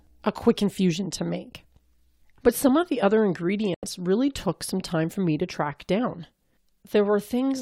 a quick infusion to make. But some of the other ingredients really took some time for me to track down. There were things